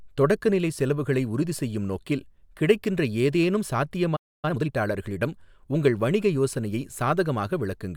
தொடக்கநிலைச் செலவுகளை உறுதிசெய்யும் நோக்கில், கிடைக்கின்ற ஏதேனும் சாத்தியமான முதலீட்டாளர்களிடம் உங்கள் வணிக யோசனையை சாதகமாக விளக்குங்கள்.